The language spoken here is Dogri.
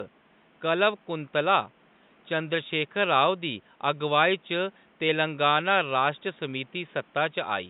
कलवकुंतला चंद्रशेखर राव दी अगुआई च तेलंगाना राश्ट्र समिति सत्ता च आई।